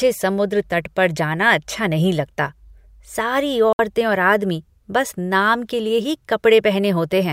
समुद्र तट पर जाना अच्छा नहीं लगता। सारी औरतें और आदमी बस नाम के लिए ही कपड़े पहने होते